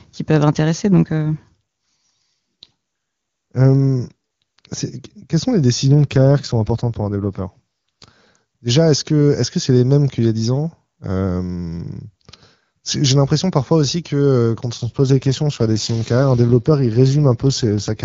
qui peuvent intéresser. Donc, euh. quelles sont les décisions de carrière qui sont importantes pour un développeur Déjà, est-ce que c'est -ce que les mêmes qu'il y a 10 ans J'ai l'impression parfois aussi que euh, quand on se pose des questions sur la décision de carrière, un développeur, il résume un peu sa